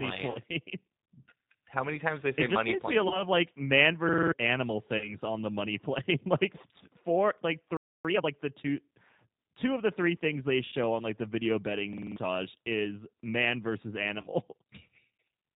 plane. plane. How many times they say it just money? Seems plane? to be a of like man versus animal things on the money plane. like four, like three of like the two, two of the three things they show on like the video betting montage is man versus animal.